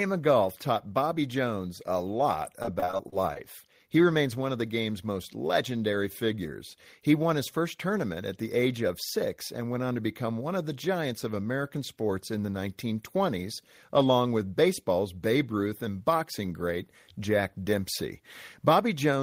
of golf taught Bobby Jones a lot about life. He remains one of the game's most legendary figures. He won his first tournament at the age of six and went on to become one of the giants of American sports in the 1920s, along with baseball's Babe Ruth and boxing great Jack Dempsey. Bobby Jones